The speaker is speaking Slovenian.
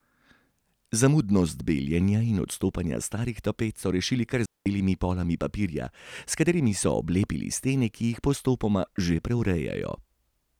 Zamudnost beljenja in odstopanje starih tapet so rešili kar belimi polami papirja, s katerim so oblepili stene, ki jih postopoma že preurejajo.